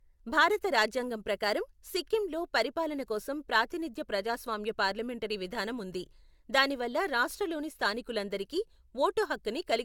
భారత రాజ్యాంగం ప్రకారం, సిక్కింలో పరిపాలన కోసం ప్రాతినిధ్య ప్రజాస్వామ్య పార్లమెంటరీ విధానం ఉంది, దానివల్ల రాష్ట్రలోని స్థానీకులందరికీ వోటు హక్కుని